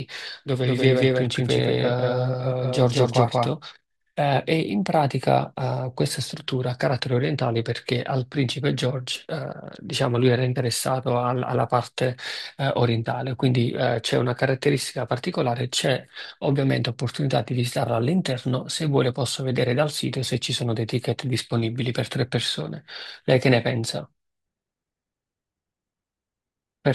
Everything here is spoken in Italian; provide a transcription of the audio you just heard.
dove viveva il principe eh, eh, Giorgio IV. Eh, e in pratica eh, questa struttura ha carattere orientale perché al principe George, eh, diciamo, lui era interessato al- alla parte eh, orientale, quindi eh, c'è una caratteristica particolare, c'è Ovviamente ho opportunità di visitarlo all'interno, se vuole posso vedere dal sito se ci sono dei ticket disponibili per tre persone. Lei che ne pensa?